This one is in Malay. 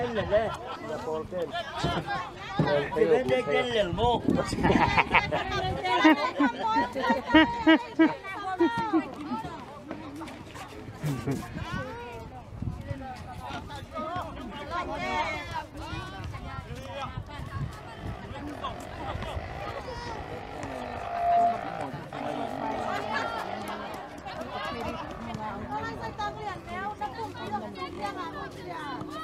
dah eh? ni leh, dah polken. Se vende aquí el moco.